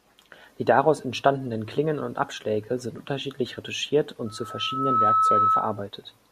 Die daraus entstandenen Klingen und Abschläge sind unterschiedlich retuschiert und zu verschiedenen Werkzeugen verarbeitet.